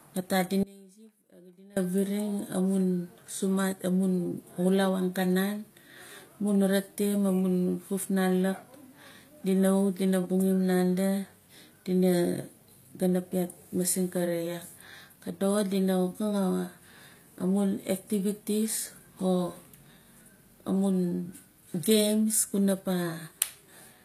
viring amun sumat amun xulau angkanan amun rete ma amun fufunalik dina wut dina bungin nandi dina gana piaat masing kare iak ko doxo dina wokang amun activities or amun games kuna pah